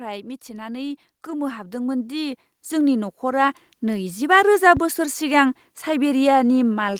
मिथिनानै गोमोहाबदोंमोन दि जोंनि नखरा नैजिबा रोजा बोसोर सिगां साइबेरियानि माल्टा